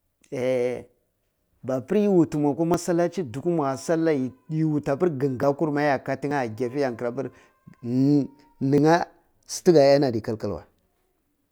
a babir yi wuti mwakwa masalachi dukwu mwa salla ji wuti apir kaga ngakur ya ka tin ye afa keve ke kira pir niga siti ga iya ni addi kal kal weh